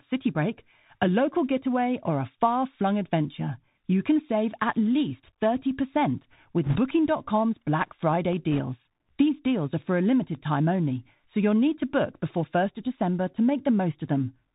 city break, a local getaway, or a far flung adventure, you can save at least 30% with Booking.com's Black Friday deals. These deals are for a limited time only, so you'll need to book before 1st of December to make the most of them.